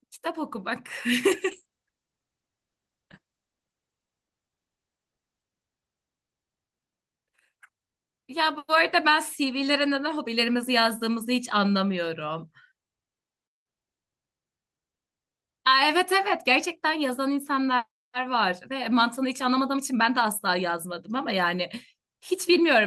Kitap okumak. Ya bu arada ben CV'lere neden hobilerimizi yazdığımızı hiç anlamıyorum. Aa, evet evet gerçekten yazan insanlar var ve mantığını hiç anlamadığım için ben de asla yazmadım ama yani hiç bilmiyorum